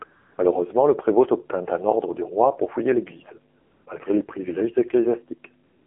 Malheureusement le prévôt obtint un ordre du roi pour fouiller l'église, malgré les priviléges ecclésiastiques.